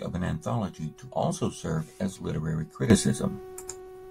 of an anthology to also serve as literary criticism.